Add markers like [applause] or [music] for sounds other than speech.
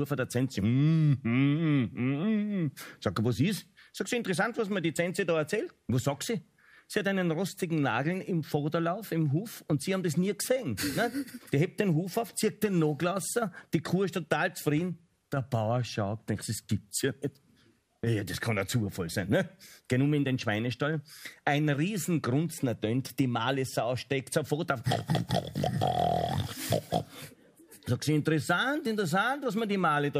Kurve der Zenzi. Mm, mm, hm, mm. Hm, hm, sagt er, was ist? Sagst du, interessant, was mir die Zenze da erzählt. Wo sagt sie? Sie hat einen rostigen Nagel im Vorderlauf, im Huf, und sie haben das nie gesehen. [laughs] ne? Die hebt den Huf auf, zieht den Nagel raus, die Kuh ist total zufrieden. Der Bauer schaut, denkt, das gibt's ja nicht. Ja, das kann ein Zufall sein. Ne? Gehen um in den Schweinestall. Ein Riesengrunzen ertönt, die Malesau steckt sofort auf. Sag sie, interessant, interessant, was mir die Male da